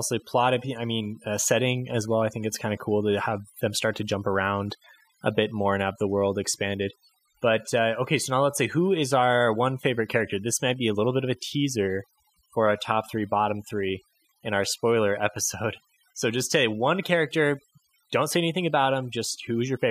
say plot. I mean, uh, setting as well. I think it's kind of cool to have them start to jump around a bit more and have the world expanded. But uh, okay, so now let's say who is our one favorite character. This might be a little bit of a teaser for our top three, bottom three in our spoiler episode. So just say one character. Don't say anything about him. Just who is your favorite